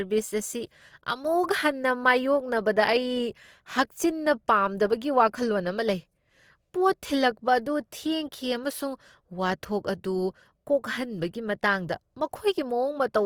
Service ꯑꯁꯤ ꯑꯃꯨꯛ ꯍꯟꯅ ꯃꯥꯏꯌꯣꯛꯅꯕꯗ ꯑꯩ ꯍꯛꯆꯤꯟꯅ ꯄꯥꯝꯗꯕꯒꯤ ꯋꯥꯈꯜꯂꯣꯟ ꯑꯃ ꯂꯩ ꯫ ꯄꯣꯠ ꯊꯤꯜꯂꯛꯄ ꯑꯗꯨ ꯊꯦꯡꯈꯤ, ꯑꯃꯁꯨꯡ ꯋꯥꯊꯣꯛ ꯑꯗꯨ ꯀꯣꯛꯍꯟꯕꯒꯤ ꯃꯇꯥꯡꯗ ꯃꯈꯣꯏꯒꯤ ꯃꯑꯣꯡ ꯃꯇꯧ